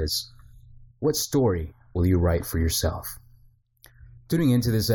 is what story will you write for yourself? Tuning into this